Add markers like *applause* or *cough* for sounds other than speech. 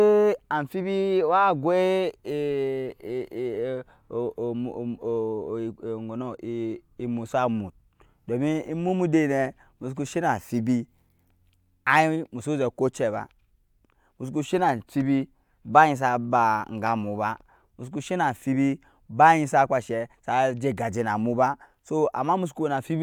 amfibi wa gwai *hesitation* *unintelligible* emusamut domin emu mudɛ nɛ musuku shɛ na fibi ai musu zɛ kocɛ ba musu shɛ na fibi ba agyi saba ga mu ba musuku shɛ na fibi ba agyi sa kpashɛ sa jɛ gajɛ na mu ba so ama musuku